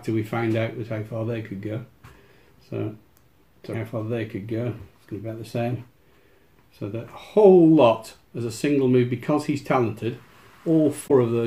we found out was how far they could go. So how far they could go. It's going to be about the same. So that whole lot as a single move, because he's talented, all four of